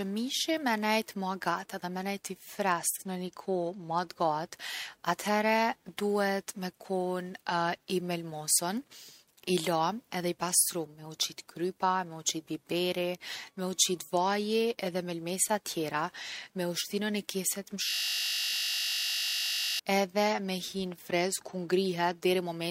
mishi me nejt ma gat edhe me nejt i freskt në ni kohë ma t’gatë, atëhere duhet me kon i melmosun, i lam edhe i pastrum, me u qit kryva, me u qit biberi, me u qit vaji edhe melmesat tjera. Me u shti në ni kese t’mshelun edhe me hi n’friz ku ngrihet deri n’momentin